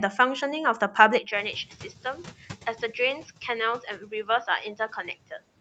the functioning of the public drainage system as the drains canals and rivers are interconnected